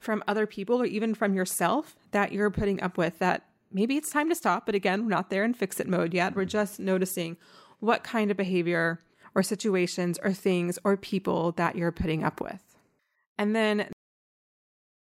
from other people or even from yourself that you're putting up with that maybe it's time to stop? But again, we're not there in fix it mode yet. We're just noticing what kind of behavior or situations or things or people that you're putting up with. And then